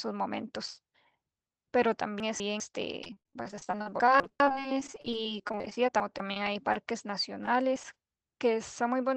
esos momentos. Pero también este, pues están los volcanes y como te decía, también hay parques nacionales que son muy